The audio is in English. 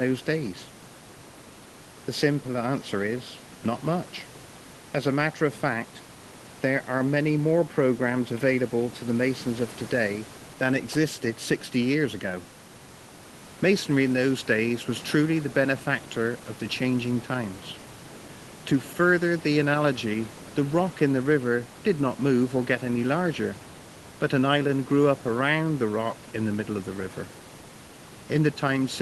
those days? The simple answer is not much. As a matter of fact, there are many more programs available to the Masons of today than existed 60 years ago. Masonry in those days was truly the benefactor of the changing times. To further the analogy, the rock in the river did not move or get any larger but an island grew up around the rock in the middle of the river. In the time